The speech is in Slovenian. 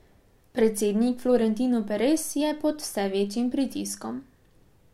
Predsednik Florentino Perez je pod vse večjim pritiskom.